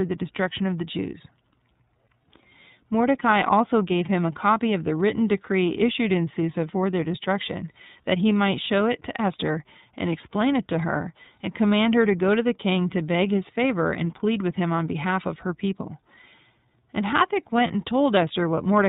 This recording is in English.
the destruction of the Jews. Mordecai also gave him a copy of the written decree issued in Susa for their destruction, that he might show it to Esther and explain it to her, and command her to go to the king to beg his favor and plead with him on behalf of her people. And Hathach went and told Esther what Mordecai